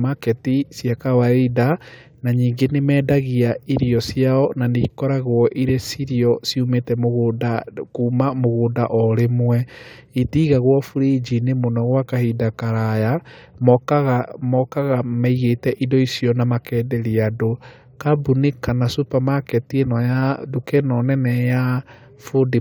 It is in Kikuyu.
market cia kawaida. Na ningĩ nĩmendagia irio ciao na nĩikoragwo irĩ irio ciũmete mũgũnda kũndũ kũma mũgũnda orĩmwe. Itigagwo fridge mũno gwa kahinda karaya, mokaga mokaga maigĩte indo icio na makenderia andũ. Kambũni, kana supermarket ĩno ya, ndũka ĩno nene ya food